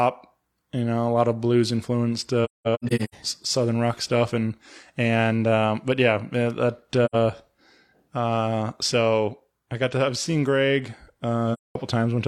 Top, you know a lot of blues influenced uh, yeah. southern rock stuff and and um, but yeah that uh, uh, so I got to I've seen Gregg uh, couple times went to